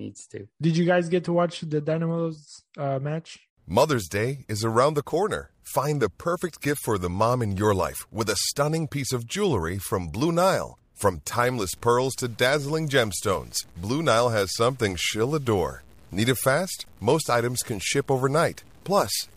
needs to. Did you guys get to watch the Dynamo's uh, match? Mother's Day is around the corner. Find the perfect gift for the mom in your life with a stunning piece of jewelry from Blue Nile. From timeless pearls to dazzling gemstones, Blue Nile has something she'll adore. Need it fast? Most items can ship overnight. Plus,